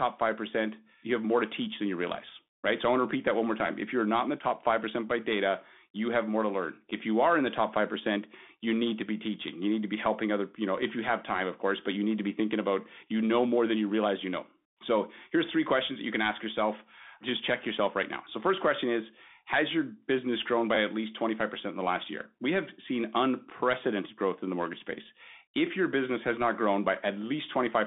top 5%, you have more to teach than you realize right? So I want to repeat that one more time. If you're not in the top 5% by data, you have more to learn. If you are in the top 5%, you need to be teaching. You need to be helping other, you know, if you have time, of course, but you need to be thinking about you know more than you realize you know. So here's three questions that you can ask yourself. Just check yourself right now. So first question is, has your business grown by at least 25% in the last year? We have seen unprecedented growth in the mortgage space if your business has not grown by at least 25%,